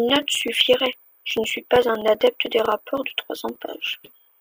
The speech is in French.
note suffirait – je ne suis pas un adepte des rapports de trois cents pages.